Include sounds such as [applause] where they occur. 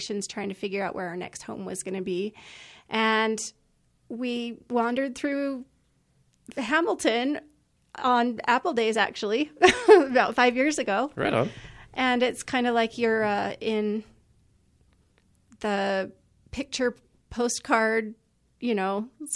trying to figure out where our next home was going to be, and we wandered through Hamilton on Apple Days actually, [laughs] about five years ago. Right on. And it's kind of like you're uh, in the picture postcard you know,